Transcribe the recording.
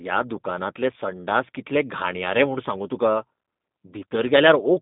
ह्या दुकानांतले संडास कितले घाणयारे म्हूण सांगू तुका, भितर गेल्यार ओकूंक